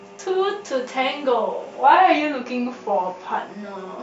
two to tango why are you looking for partner